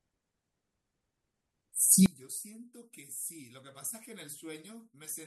Sí, yo siento que sí. Lo que pasa es que en el sueño me